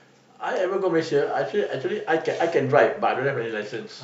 I ever go Malaysia I actually actually I I can drive but I don't have any license